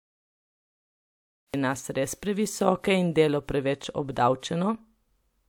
pri nas res previsoke in delo preveč obdavčeno?